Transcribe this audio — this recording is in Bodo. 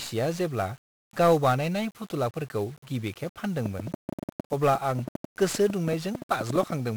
बिसिया जेब्ला गाव बानायनाय फुथुलाफोरखौ गिबिखेब फान्दोंमोन, अब्ला आं गोसो दुंखांनायजों बाज्ल'खांदोंमोन।